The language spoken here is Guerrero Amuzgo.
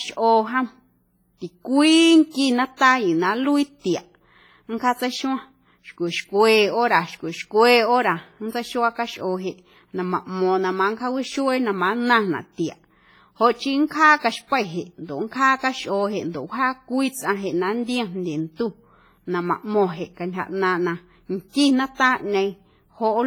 Caxꞌoo jom ticwii nqui nataa yuu na nluii tiaꞌ nncjaatseixuaⁿ xcwe xcwe hora xcwe xcwe hora nntseixuaa caxꞌoo jeꞌ na maꞌmo̱o̱ⁿ na nncjaawixuee na mannaⁿnaꞌ tiaꞌ joꞌ chii nncjaa caxpei jeꞌ ndoꞌ nncjaa caxꞌoo jeꞌ ndoꞌ wjaa cwii tsꞌaⁿ jeꞌ na nntiom jndye ntu na maꞌmo̱ⁿ jeꞌ cantyja ꞌnaaⁿꞌ na nqui nataaꞌñeeⁿ joꞌ